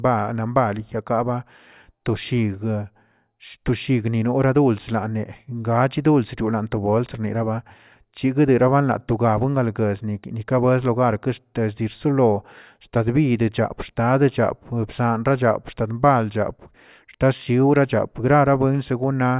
nambadkon toshilgə toshigni niragol lane achi duls china tobols chiiguiridi babun balgueshnit ni ka buell lugarke ters desilo chtad bi exta be chap xtan rechap bal chap shtashiura chap nara buen